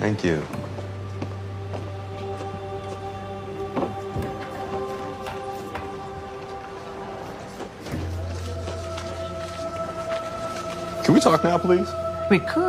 Thank you. Can we talk now, please? We could,